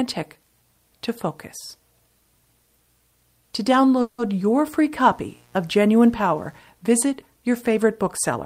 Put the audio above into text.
frantic to focus. To download your free copy of Genuine Power, visit your favorite bookseller.